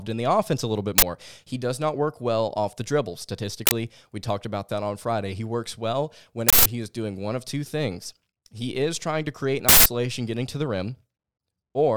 in the offense a little bit more. He does not work well off the dribble. Statistically, we talked about that on Friday. He works well whenever he is doing one of two things he is trying to create an isolation getting to the rim, or